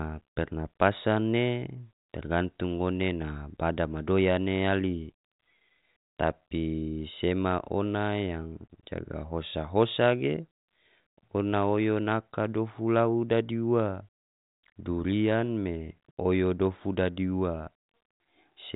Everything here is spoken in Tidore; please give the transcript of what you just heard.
pernapasan ne tergantung ngone na bada ma doya ne yali, tapi sema ona yang jaga hosa-hosa ge, ona oyo naka lau dadi ua, durian me oyo dofu dadi ua,